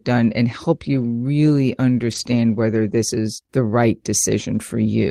done and help you really understand whether this is the right decision for you.